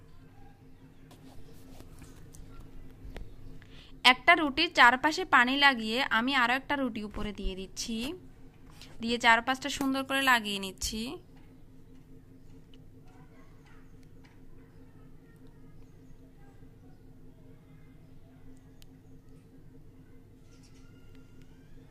একটা রুটির চারপাশে পানি লাগিয়ে আমি আরও একটা রুটি উপরে দিয়ে দিচ্ছি দিয়ে চারপাশটা সুন্দর করে লাগিয়ে নিচ্ছি